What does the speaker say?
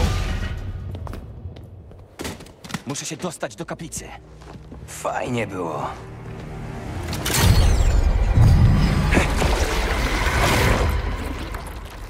Muszę się dostać do kaplicy. Fajnie było.